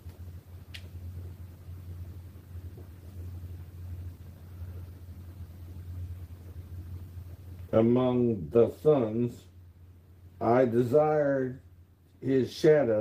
Among the sons, I desired his shadow